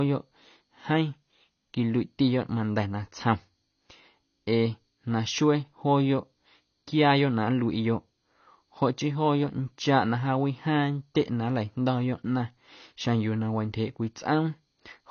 jooyoꞌ jeeⁿ quiluiꞌtiyoꞌ manda̱ natsjom ee naxuee jooyoꞌ nquiaayoꞌ na nluiꞌyoꞌ joꞌ chii jooyoꞌ nchaaꞌ na jaawijaaⁿ nntyeꞌ na nlajndo̱yoꞌ ꞌnaⁿ xeⁿ na yuu na wantyjeeꞌ cwii tsꞌoom